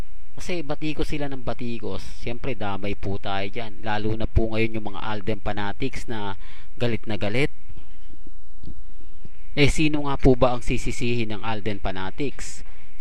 kasi batikos sila ng batikos siyempre damay po tayo dyan lalo na po ngayon yung mga Alden fanatics na galit na galit eh sino nga po ba ang sisisihin ng Alden fanatics